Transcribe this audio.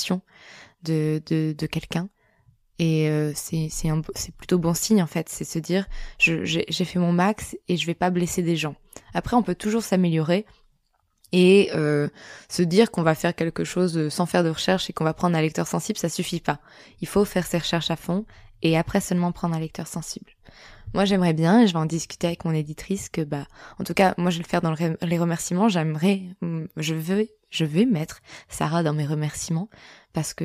de, de, quelqu'un. Et euh, c'est plutôt bon signe en fait, c'est se dire j'ai fait mon max et je vais pas blesser des gens. Après, on peut toujours s'améliorer et euh, se dire qu'on va faire quelque chose sans faire de recherche et qu'on va prendre un lecteur sensible, ça suffit pas. Il faut faire ses recherches à fond et après seulement prendre un lecteur sensible moi j'aimerais bien, et je vais en discuter avec mon éditrice, que bah, en tout cas, moi je vais le faire dans les remerciements, j'aimerais, mm, je veux, je vais mettre Sarah dans mes remerciements, parce que